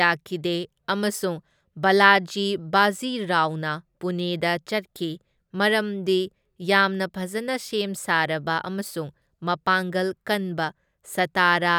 ꯌꯥꯈꯤꯗꯦ ꯑꯃꯁꯨꯡ ꯕꯥꯂꯥꯖꯤ ꯕꯥꯖꯤ ꯔꯥꯎꯅ ꯄꯨꯅꯦꯗ ꯆꯠꯈꯤ ꯃꯔꯝꯗꯤ ꯌꯥꯝꯅ ꯐꯖꯅ ꯁꯦꯝ ꯁꯥꯔꯕ ꯑꯃꯁꯨꯡ ꯃꯄꯥꯡꯒꯜ ꯀꯟꯕ ꯁꯇꯥꯔꯥ